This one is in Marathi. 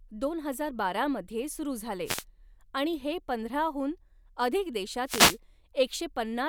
दोन हजार बारा मध्ये सुरू झाले आणि हे पंधराहून अधिक देशांतील एकशे